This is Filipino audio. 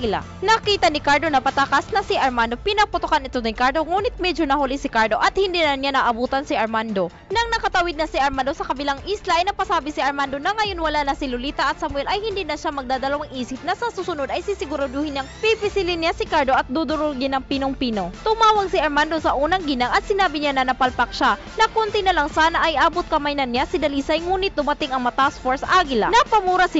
Nakita ni Cardo na patakas na si Armando pinapos naputukan ito ni Cardo ngunit medyo nahuli si Cardo at hindi na niya naabutan si Armando. Nang nakatawid na si Armando sa kabilang isla ay napasabi si Armando na ngayon wala na si Lolita at Samuel ay hindi na siya magdadalawang isip na sa susunod ay sisiguraduhin niyang pipisilin niya si Cardo at dudurugin ng pinong-pino. Tumawag si Armando sa unang ginang at sinabi niya na napalpak siya na konti na lang sana ay abot kamay na niya si Dalisay ngunit dumating ang Task Force Agila. Napamura si